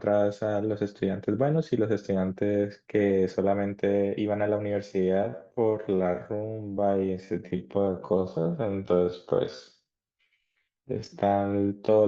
encontrabas a los estudiantes buenos y los estudiantes que solamente iban a la universidad por la rumba y ese tipo de cosas. Entonces, pues, están todos